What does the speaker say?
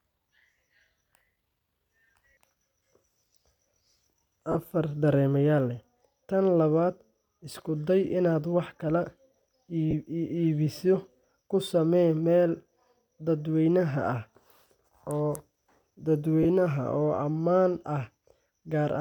far dareemayaal leh. Tan labaad, isku day inaad wax kala iibsiga ku sameyso meel dadweyne ah oo ammaan ah, gaar